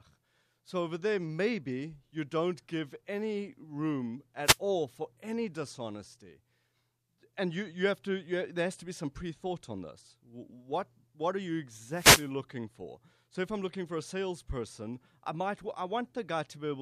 So over there, maybe you don't give any room at all for any dishonesty. And you, you have to, you, there has to be some pre-thought on this. what what are you exactly looking for? So if I'm looking for a salesperson, I might w- I want the guy to be able